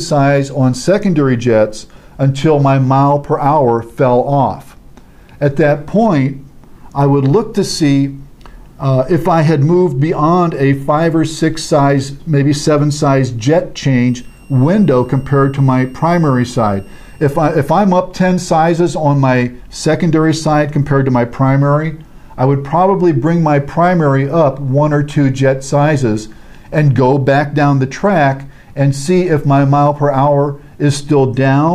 size on secondary jets until my mile per hour fell off. At that point, I would look to see uh, if I had moved beyond a five or six size, maybe seven size jet change window compared to my primary side. If, I, if I'm up 10 sizes on my secondary side compared to my primary, I would probably bring my primary up one or two jet sizes and go back down the track and see if my mile per hour is still down